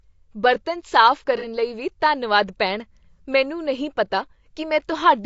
ਬਰਤਨ ਸਾਫ਼ ਕਰਨ ਲਈ ਵੀ ਧੰਨਵਾਦ, ਭੈਣ। ਮੈਨੂੰ ਨਹੀਂ ਪਤਾ ਕੀ ਮੈਂ ਤੁਹਾਡੀ